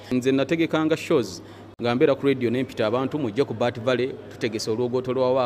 nze nategekanga shows nga mbeera ku radio nempita abantu mujje ku bat valle tutegese olwogoto lwawaaka